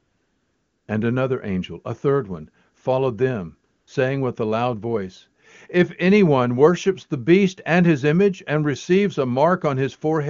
And another angel, a third one, followed them, saying with a loud voice, If anyone worships the beast and his image, and receives a mark on his forehead